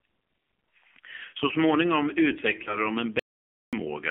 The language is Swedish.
Så småningom utvecklade de en förmåga